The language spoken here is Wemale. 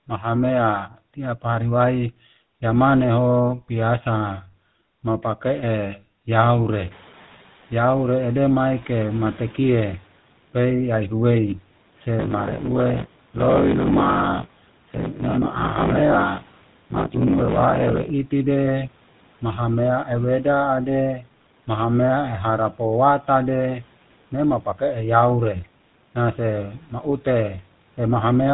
Mahamea tiap hari wai yamaneho piasa mapake'e yaure, yaure ede mike matekiye pei yaiy huwei semare uwe loluma senema ehamea matunue wile weitede mahema ewede ade, mahamea eharapo watade nemapake'e yaure nase maute emahamea